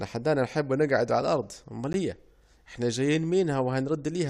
حدانا بنحبوا نقعدوا على الأرض امال ايه، احنا جايين منها وهنرووا ليها